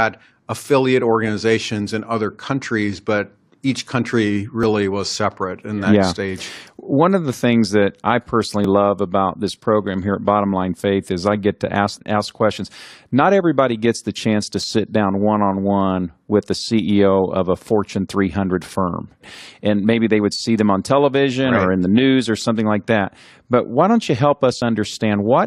had affiliate organizations in other countries, but each country really was separate in that yeah. stage. One of the things that I personally love about this program here at Bottom Line Faith is I get to ask ask questions. Not everybody gets the chance to sit down one on one with the CEO of a Fortune 300 firm. And maybe they would see them on television right. or in the news or something like that. But why don't you help us understand what